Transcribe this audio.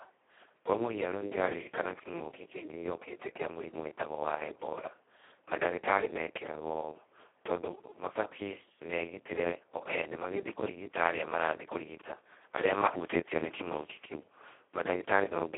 Kwa mũhiano nĩ ndĩraririkana kĩngũki kĩngĩ gĩokĩte kĩa mũrimũ wĩtagwo wa Ebola. Mandagĩtarĩ mekĩraga ũũ tondũ mabatiĩ megitĩre o ene magĩthiĩ kũrigita arĩa marathiĩ kũrigita arĩa mahutĩtio nĩ kĩngũki kĩu. Mandagĩtarĩ no